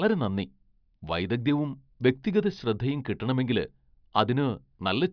നന്ദി! വൈദഗ്ധ്യവും വ്യക്തിഗത ശ്രദ്ധയും കിട്ടണമെങ്കില് അതിനു നല്ല